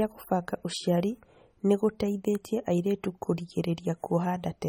gũbanga ũciari nĩgũteithĩtie airĩtu kũrigĩrĩria kuoha nda